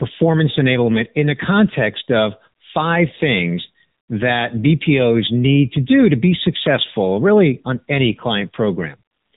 performance enablement in the context of five things that BPOs need to do to be successful, really, on any client program.